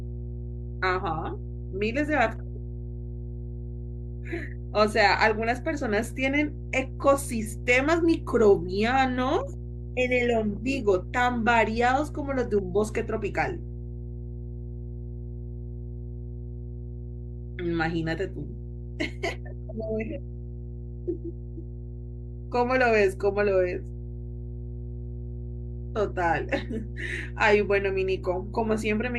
Ajá, miles de bacterias. O sea, algunas personas tienen ecosistemas microbianos en el ombligo, tan variados como los de un bosque tropical. Imagínate tú. ¿Cómo ves? ¿Cómo lo ves? ¿Cómo lo ves? Total. Ay, bueno, mi Nico, como siempre me